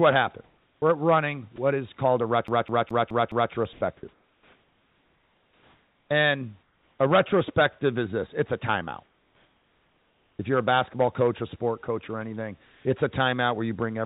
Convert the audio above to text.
what happened we're running what is called a retrospective. And a retrospective is this it's a timeout. If you're a basketball coach, a sport coach, or anything, it's a timeout where you bring